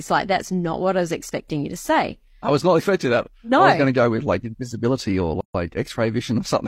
like that's not what I was expecting you to say. I was not expecting that. No. I was going to go with like invisibility or like x ray vision or something.